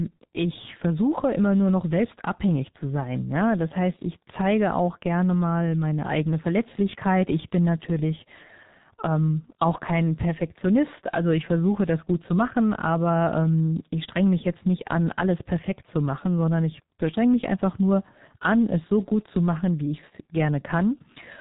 ich versuche immer nur noch selbst abhängig zu sein. Ja? Das heißt, ich zeige auch gerne mal meine eigene Verletzlichkeit. Ich bin natürlich ähm, auch kein Perfektionist. Also ich versuche das gut zu machen, aber ähm, ich strenge mich jetzt nicht an, alles perfekt zu machen, sondern ich strenge mich einfach nur an, es so gut zu machen, wie ich es gerne kann.